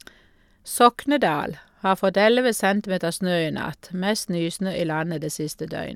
Soknedal har fått elleve centimeter snø i natt, mest nysnø i landet det siste